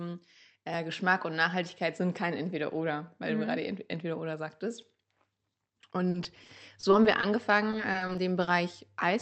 äh, Geschmack und Nachhaltigkeit sind kein Entweder-Oder, weil mhm. du gerade Entweder-Oder sagtest. Und so haben wir angefangen, ähm, den Bereich Eis